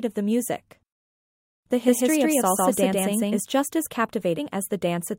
of the music. The history of salsa dancing is just as captivating as the dance